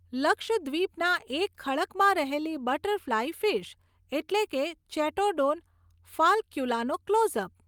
લક્ષદ્વીપના એક ખડકમાં રહેલી બટરફ્લાય ફિશ, એટલે કે ચેટોડોન ફાલ્ક્યુલાનો ક્લોઝઅપ.